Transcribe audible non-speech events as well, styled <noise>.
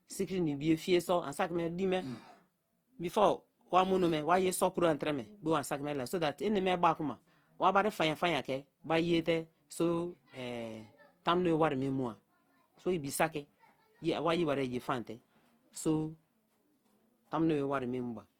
sikrina i biyie, fie sor before wa mono me ye sor kroma treme bo an sak me la so that eneme ba kuma wa bari fanyan fanyan ke bai ye te so <hesitation> tamuno be wari me mua so i bi saki wa ye barie ye faa n̍te so tamuno be wari me mu ba